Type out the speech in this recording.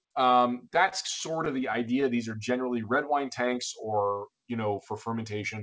um, that's sort of the idea. These are generally red wine tanks or, you know, for fermentation